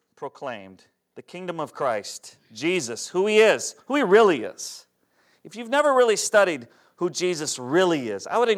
proclaimed the kingdom of Christ, Jesus, who he is, who he really is. If you've never really studied who Jesus really is, I would